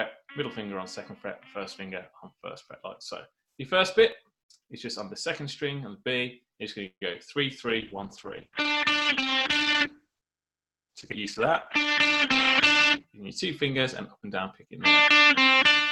fret, middle finger on second fret, first finger on first fret, like so. The first bit is just on the second string on the B. It's going to go three, three, one, three. To get used to that. Using your two fingers and up and down picking there. There